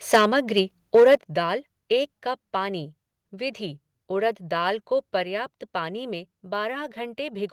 सामग्री उड़द दाल, एक कप पानी। विधि उड़द दाल को पर्याप्त पानी में बारह घंटे